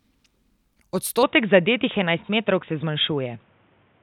Odstotek zadetih enajstmetrovk se zmanjšuje.